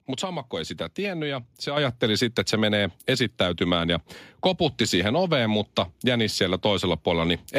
Mutta sammakko ei sitä tiennyt ja se ajatteli sitten, että se menee esittäytymään ja koputti siihen oveen, mutta jänis siellä toisella puolella niin